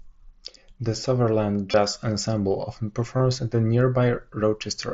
The Sutherland Jazz Ensemble often performs at the nearby Rochester